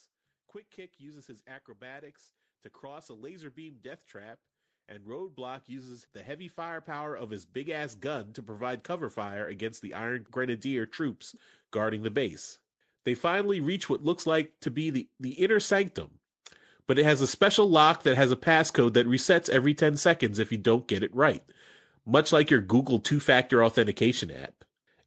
Quick Kick uses his acrobatics to cross a laser beam death trap, and Roadblock uses the heavy firepower of his big ass gun to provide cover fire against the Iron Grenadier troops guarding the base. They finally reach what looks like to be the, the inner sanctum, but it has a special lock that has a passcode that resets every 10 seconds if you don't get it right, much like your Google two factor authentication app.